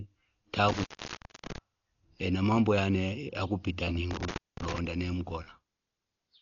ee na mambo yane yakupita mingo nkulonda ne mkola.